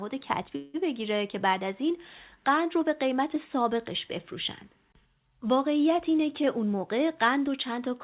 کتبی بگیره که بعد از این قند رو به قیمت سابقش بفروشند. واقعیت اینه که اون موقع قند و چند تا